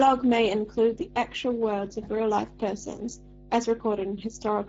may include the actual words of real-life persons, as recorded in historical